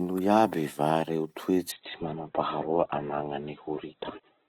Ino iaby va reo toetsy tsy manam-paharoa anagnan'ny horita?